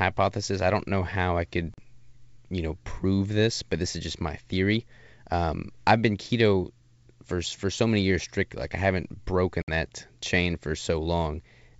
hypothesis. I don't know how I could, you know, prove this, but this is just my theory. Um, I've been keto for for so many years strict like I haven't broken that chain for so long